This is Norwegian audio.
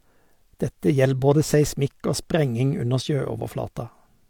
Dette gjeld både seismikk og sprenging under sjøoverflata.